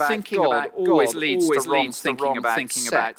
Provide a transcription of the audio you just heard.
thinking about God always leads to wrong thinking about sex.